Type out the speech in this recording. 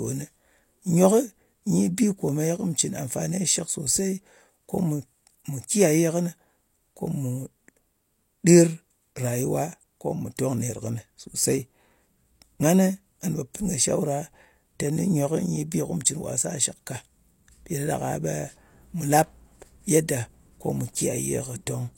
sòn nɨ. Nyokɨ nyi bi kòmeye ko mù cɨn amfani shɨk sòsey, ko mù kiyaye kɨnɨ, ko mù ɗir rayuwa, ko mù tòng nèr kɨnɨ sòsey. Ngani nga pò pɨn kɨ shawra, teni nyok nyi bi ko mu cɨn wasa shɨk ka. Mpì ɗa ɗak-a ɓe mu làp yedda ko mù kiyaye kɨ̀ tòng